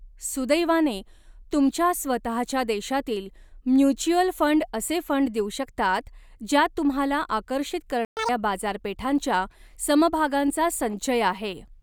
सुदैवाने, तुमच्या स्वतःच्या देशातील म्युच्युअल फंड असे फंड देऊ शकतात, ज्यांत तुम्हाला आकर्षित करणाऱ्या बाजारपेठांच्या समभागांचा संचय आहे.